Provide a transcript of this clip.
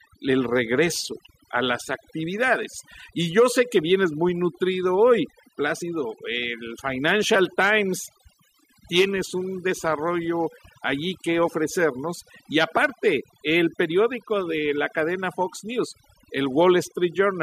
el regreso a las actividades. Y yo sé que vienes muy nutrido hoy, Plácido. El Financial Times tienes un desarrollo allí que ofrecernos. Y aparte, el periódico de la cadena Fox News, el Wall Street Journal.